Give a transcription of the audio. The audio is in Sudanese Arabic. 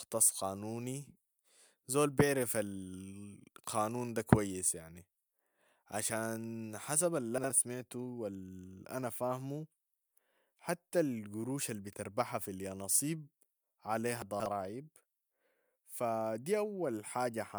مختص قانوني زول بيعرف القانون ده كويس يعني، عشان حسب الانا سمعته و ال- انا فاهمو حتى القروش البتربحها في اليانصيب عليها ضرايب ف- دي اول حاجة